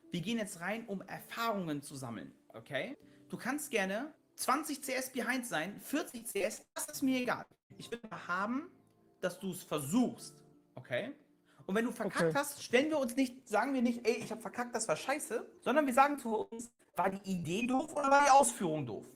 Wir gehen jetzt rein, um Erfahrungen zu sammeln, okay? Du kannst gerne 20 CS behind sein, 40 CS, das ist mir egal. Ich will aber haben, dass du es versuchst, okay? Und wenn du verkackt okay. hast, stellen wir uns nicht, sagen wir nicht, ey, ich habe verkackt, das war scheiße, sondern wir sagen zu uns, war die Idee doof oder war die Ausführung doof?